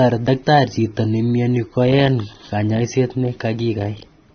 kotaret daktari chito nemiani koyan kanyaiset ne kakikai.